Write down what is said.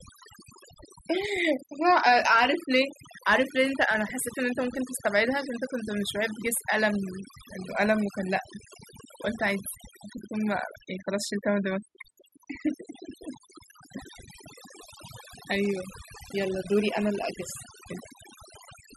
صح عارف ليه عارف ليه انت انا حسيت ان انت ممكن تستبعدها عشان انت كنت من شويه بتجس الم من- انه الم وكان لا وقلت عادي ممكن تكون ما... يعني خلاص شلتها من دماغك ايوه يلا دوري انا اللي اجس انت